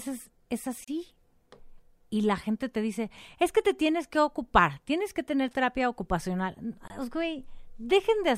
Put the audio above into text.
veces es así. Y la gente te dice, es que te tienes que ocupar, tienes que tener terapia ocupacional. Güey, dejen de